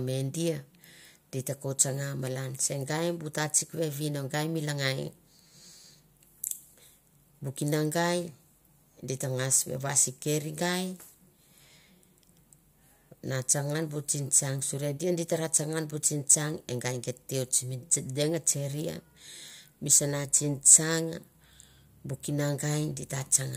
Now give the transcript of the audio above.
teme dia di te ko tsanga malan se gai bu tatsik vevin o gai mi langai, bu kina gai di ta ngas vais keri gai na tsanga an bu tsintsang suri e di di te ra tsanga an bu tsintsang, e gai gai te oit mi deng tseria mi sana tsingtsang bu kina gai di ta tsanga,